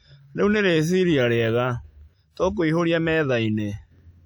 Rĩu nĩ rĩciria rĩega. Tũkũihũria metha-inĩ.